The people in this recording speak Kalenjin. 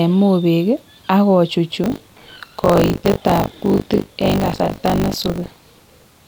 en mopek ak kochuchuch koitetab kutik en kasarta nesubi